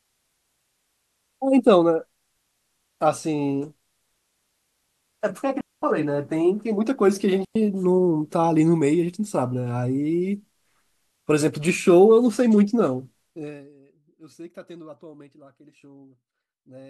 Ah, Então, né? Assim. É porque é aquilo falei, né? Tem, tem muita coisa que a gente não tá ali no meio e a gente não sabe, né? Aí, por exemplo, de show eu não sei muito, não. É, eu sei que tá tendo atualmente lá aquele show,